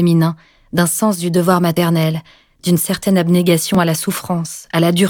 féminin, d'un sens du devoir maternel, d'une certaine abnégation à la souffrance, à la